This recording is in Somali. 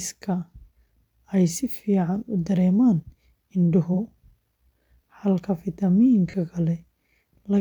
ay si fiican u dareemaan indhuhu, halka fiitamiin nada oo laga